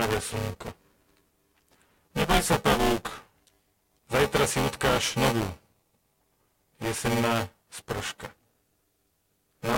slnko. Neboj sa, pavúk, zajtra si utkáš novú. Jesenná sprška. Na